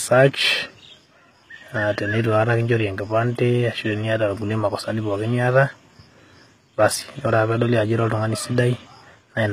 search aatenetu aikata kinchori enkimpande ashu teniata irkulie makosani pookin niata basi ore ake peedoli ao ira oltung'ani sidai naa